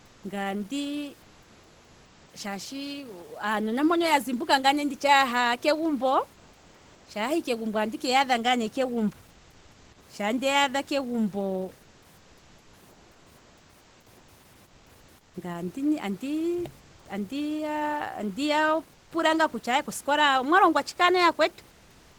ngaye andi shaashi aanona mpono yazimbuka ngaano yaha kegumbo, shaa yahi kegumbo andike yaadha ngaa ne kegumbo, shaa nde yaadha kegumbo, ngaye andi andi andi yapula ngaa kutya omwa longwa tshike ano yakwetu,